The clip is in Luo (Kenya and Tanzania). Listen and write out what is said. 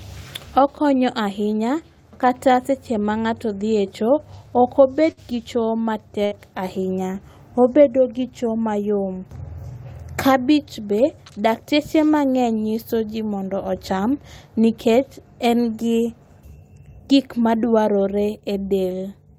okonyo ahinya kata seche mang'ato dhie cho oko bed gi cho matek ahinya obedo gi cho mayom. Kabich be dakteche mang'eny nyisoji mondo ocham nikech en gi gik maduarore e del.